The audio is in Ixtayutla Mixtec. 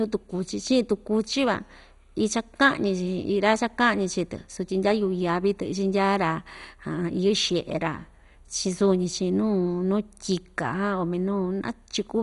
tukuchi chi'i tukúchi van ichaka'ñi iin ra‑chaka'ñi chii‑tɨ sutyi ndya yu'u yavi‑tɨ ichindyaa‑ra iyɨ'ɨ xe'e‑ra chi suu‑ñi chi'in nuu nuu tyika jan o minu na‑chuku